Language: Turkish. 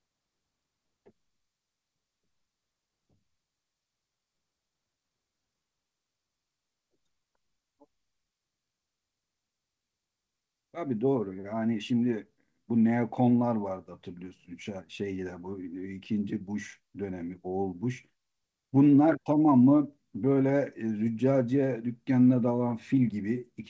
Tabii doğru. Yani şimdi bu neokonlar vardı hatırlıyorsun. Şa- Şeyde bu e, ikinci Bush dönemi, oğul Bush. Bunlar tamamı böyle e, züccaciye dükkanına dalan fil gibi